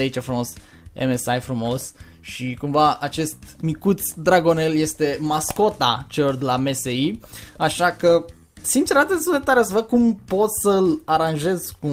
aici frumos MSI frumos și cumva acest micuț dragonel este mascota celor de la MSI, așa că sincer, atât de tare să văd cum pot să-l aranjez